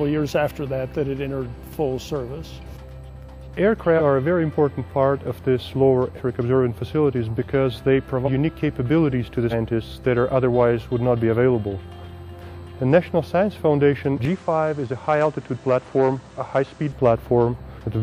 years after that that it entered full service. Aircraft are a very important part of this lower atmospheric observing facilities because they provide unique capabilities to the scientists that are otherwise would not be available. The National Science Foundation G5 is a high altitude platform, a high speed platform with a